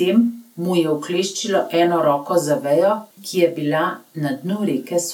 tem mu je ukleščilo eno roko za vejo, ki je bila na dnu reke